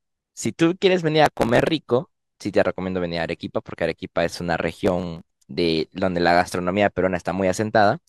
si tú quieres venir a comer rico, sí te recomiendo venir a Arequipa, porque Arequipa es una región de donde la gastronomía peruana está muy asentada.